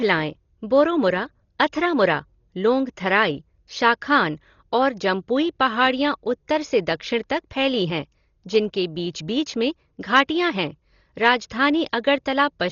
बोरोमुरा, अथरामुरा, लोंगथराई, शाखान और जम्पुई पहाड़ियाँ उत्तर से दक्षिण तक फैली हैं जिनके बीच बीच में घाटियाँ है, राजधानी अगरतला